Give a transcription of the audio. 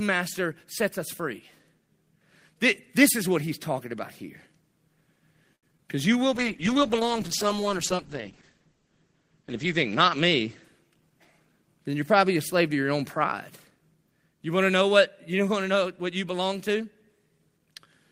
master sets us free. This is what He's talking about here. Because you will be, you will belong to someone or something. And if you think, not me, then you're probably a slave to your own pride. You want to know what you want to know what you belong to?